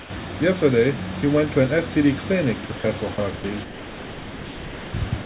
Yesterday, he went to an STD clinic to test for herpes.